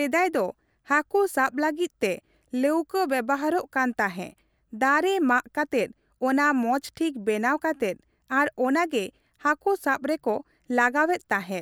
ᱥᱮᱫᱟᱭ ᱫᱚ ᱦᱟᱹᱠᱩ ᱥᱟᱵ ᱞᱟᱹᱜᱤᱫ ᱛᱮ ᱞᱟᱹᱣᱠᱟᱹ ᱵᱮᱣᱦᱟᱨᱚᱜ ᱠᱟᱱ ᱛᱟᱦᱮᱸ ᱫᱟᱨᱮ ᱢᱟᱜ ᱠᱟᱛᱮᱫ ᱚᱱᱟ ᱢᱚᱡᱽ ᱴᱷᱤᱠ ᱵᱮᱱᱟᱣ ᱠᱟᱛᱮᱫ ᱟᱨ ᱚᱱᱟ ᱜᱮ ᱦᱟᱹᱠᱩ ᱥᱟᱵ ᱨᱮᱠᱚ ᱞᱟᱜᱟᱣ ᱮᱫ ᱛᱟᱦᱮᱸᱫ᱾